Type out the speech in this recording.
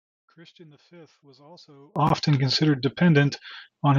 Christian the Fifth was also often considered dependent on